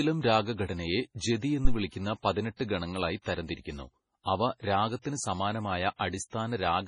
രാഗഘടനയെ ജതി എന്ന് വിളിക്കുന്ന പതിനെട്ട് ഗണങ്ങളായി തരംതിരിക്കുന്നു, അവ രാഗത്തിന് സമാനമായ അടിസ്ഥാന രാഗ